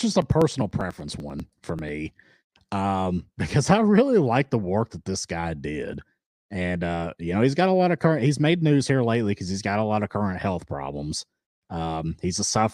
just a personal preference one for me. Um because I really like the work that this guy did and uh, you know he's got a lot of current. He's made news here lately because he's got a lot of current health problems. Um, he's a sufferer